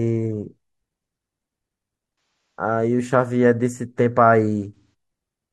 Aí, aí o Xavier desse tempo aí